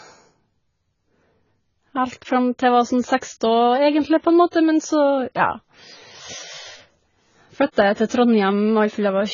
Helt fram til jeg var sånn seksten, egentlig på en måte, men så, ja flytta jeg til Trondhjem i alle fall, jeg var